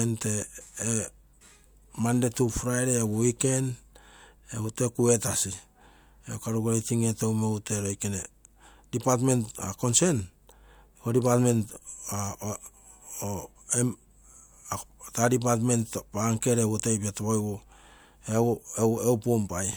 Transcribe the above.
ee monday to friday egu ee weekend egu, tee kuu etasi calculating, tee ioikene department concern, taa department pan' kegene toi piotopogigu, egu punpai